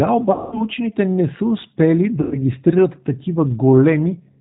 обаче учените не са успели да регистрират такива големи